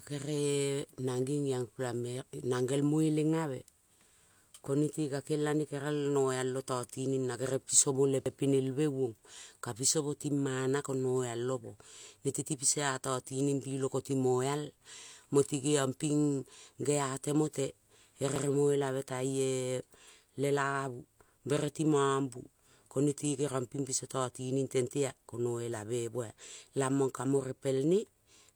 kere-ee nang nging young pela man nang ngel mudeng ngave, ko nete kakelane gerel no-eal o to tining na gerel piso vmo le penelve uong. ka piso vmo ting vmana ko no-eal o vmo. nete ti pisa totining vuloko ti mo-eal mo ti geiong pirig ngea temote. vere ti mo-elave tai-ee lelavu. vere ti mong bu. ko nete keriong ping piso totining tente ea. ko no elavemo ea. lamong ka mo repel ne.